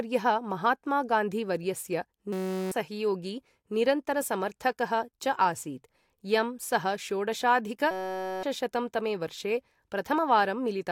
महात्मा गान्धीवर्यस्य निकटसहयोगी, निरन्तरसमर्थकः च आसीत्, यं सः षोडशाधिक नवदशशतं तमे वर्षे प्रथमवारं मिलितवान्।